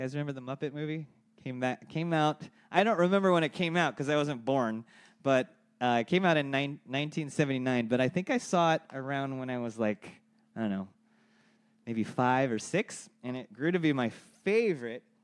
guys, remember the Muppet movie? Came that came out. I don't remember when it came out because I wasn't born, but uh, it came out in 1979. But I think I saw it around when I was like I don't know maybe five or six, and it grew to be my favorite